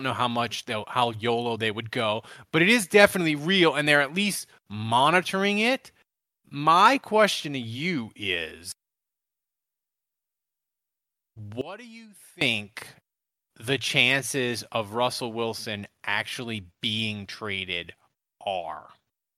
know how much how YOLO they would go, but it is definitely real, and they're at least monitoring it. My question to you is, what do you think the chances of Russell Wilson actually being traded are?